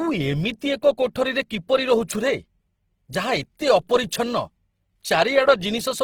ଏମିତି ଏକ କୋଠରୀରେ କିପରି ରହୁଛୁ ରେ, ଯାହା ଏତେ ଅପରିଚ୍ଛନ୍ନ, ଚାରିଆଡ଼ ଜିନିଷ